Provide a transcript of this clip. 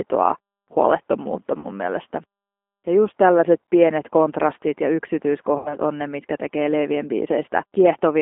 huolettomuutta mun mielestä. Ja just tällaiset pienet kontrastit ja yksityiskohdat on ne, mitkä tekee Leevien biiseistä kiehtovia